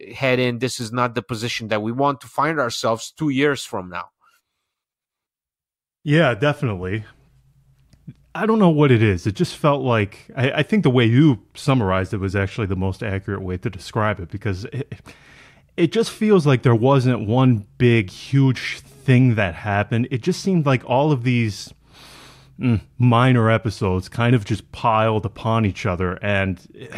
head in. This is not the position that we want to find ourselves two years from now. Yeah, definitely. I don't know what it is. It just felt like I, I, think the way you summarized it was actually the most accurate way to describe it because it, it just feels like there wasn't one big, huge thing that happened. It just seemed like all of these Mm, minor episodes kind of just piled upon each other and eh,